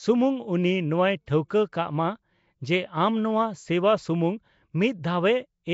ᱥᱩᱢᱩᱝ ᱩᱱᱤ ᱱᱚᱣᱟᱭ ᱴᱷᱟᱹᱣᱠᱟᱹ ᱠᱟᱜ ᱢᱟ ᱡᱮ ᱟᱢ ᱱᱚᱣᱟ ᱥᱮᱣᱟ ᱥᱩᱢᱩᱝ ᱢᱤᱫ ᱫᱷᱟᱣ ᱮ